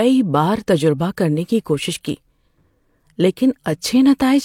کئی بار تجربہ کرنے کی کوشش کی لیکن اچھے نتائج